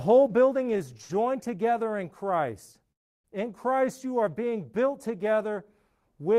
whole building is joined together in Christ. In Christ, you are being built together